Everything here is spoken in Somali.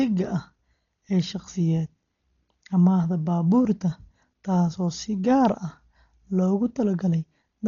ah ee shakhsiyeed; amaahda baabuurta, taas oo si gaar ah loogu talagalay